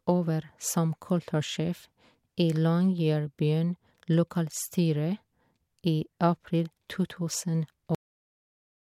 over som kultursjef i Longyearbyen lokalstyre i april 2008.